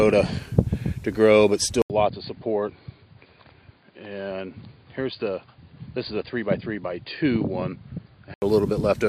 to to grow but still lots of support and here's the this is a 3 by 3 by 2 one I had a little bit left